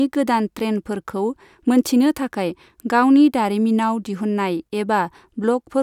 गोदान ट्रेनफोरखौ मोनथिनो थाखाय गावनि दारिमिनाव दिहुन्नाय एबा ब्लगफोरखौ